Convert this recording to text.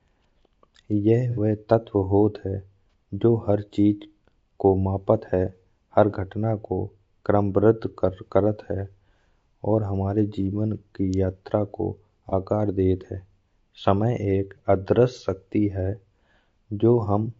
यह वह तत्व होत है जो हर चीज को मापत है और हर घटना को क्रमबृत करत है और हमारे जीवन की यात्रा को आकार देत है। समय एक अदृश्य शक्ति है जो हम